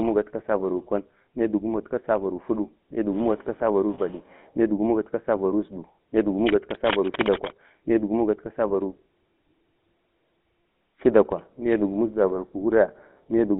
gumuk gatkasa avaro kwan, miya dik gumuk gatkasa avaro fudu, miya dik gumuk gatkasa avaro vad, miya dik gumuk gatkasa avaro tladakwa, miya dik gumuk avaro tladakwa, miya dik gumuk gatkasa avaro